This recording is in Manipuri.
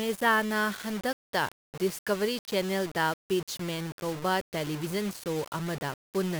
ꯃꯦꯖꯅ ꯍꯟꯗꯛꯇ ꯗꯤꯁꯀꯚꯔꯤ ꯆꯦꯅꯦꯜꯗ ꯄꯤꯠꯆꯃꯦꯟ ꯀꯧꯕ ꯇꯦꯂꯤꯚꯤꯖꯟ ꯁꯣ ꯑꯃꯗ ꯄꯨꯟꯅ